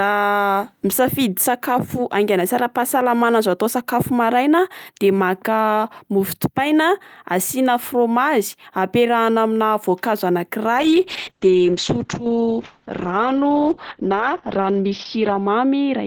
Raha misafidy sakafo aingana sy ara-pahasalamana azo atao sakafo maraina de maka mofo dopaina asiana fromazy apiarahana amina voankazo anak'iray de misotro rano na rano misy siramamy iray